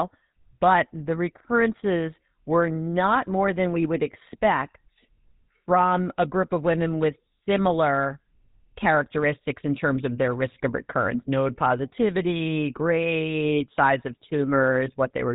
but the recurrences were not more than we would expect from a group of women with similar characteristics in terms of their risk of recurrence node positivity, grade, size of tumors, what they were